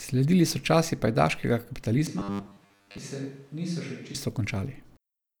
Sledili so časi pajdaškega kapitalizma, ki se niso še čisto končali.